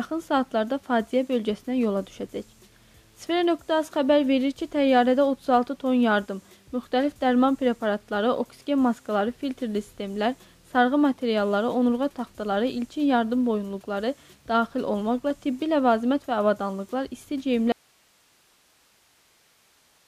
yaxın saatlarda faciə bölgəsinə yola düşəcək. Sfera.az xəbər verir ki, təyyarədə 36 ton yardım, müxtəlif dərman preparatları, oksigen maskaları, filtrli sistemlər, sarğı materialları, onurğa taxtaları, ilkin yardım boyunluqları daxil olmaqla tibbi ləvazimət və avadanlıqlar, isti geyimlər